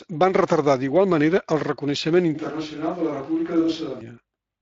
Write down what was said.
van retardar d'igual manera el reconeixement internacional de la República de Macedònia.